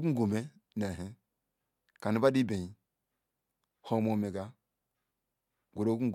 ogu gome nihi kalum budu ibk oma oya, guru masi ogu